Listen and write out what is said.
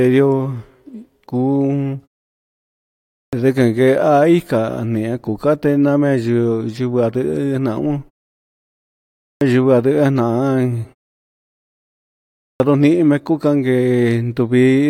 yu cuu ndecundee ian ca nian cucate name yɨɨ yivɨa ndehe naun yuu nain yandu mihin mecu canguee nduvii